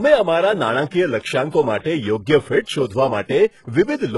અમે અમારા નાણાકીય લક્ષ્યાંકો માટે યોગ્ય ફીટ શોધવા માટે વિવિધ